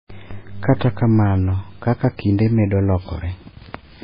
Kata kamano, kaka kinde medo lokore .